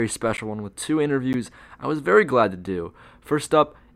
special one with two interviews I was very glad to do. First up